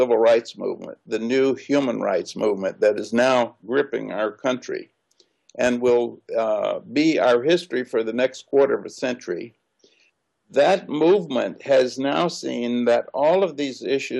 civil rights movement, the new human rights movement that is now gripping our country and will uh, be our history for the next quarter of a century, that movement has now seen that all of these issues